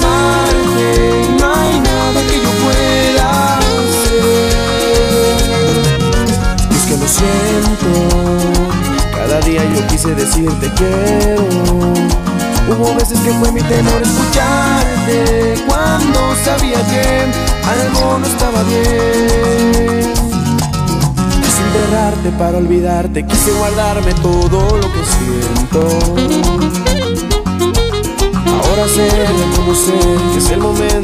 quise decirte quiero. Hubo veces que fue mi temor escucharte cuando sabía que algo no estaba bien. Quise enterrarte para olvidarte, quise guardarme todo lo que siento. Ahora sé como sé que es el momento